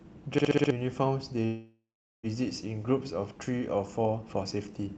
dressed uniforms they visits in groups of three of four for safety